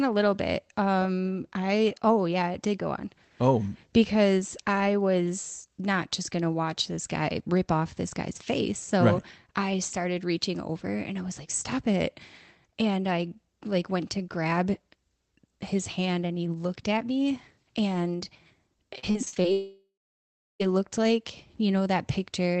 a little bit. Um, I oh yeah, it did go on. Oh, because I was not just gonna watch this guy rip off this guy's face. So right. I started reaching over and I was like, "Stop it!" And I like went to grab his hand and he looked at me and his face It looked like, you know, that picture,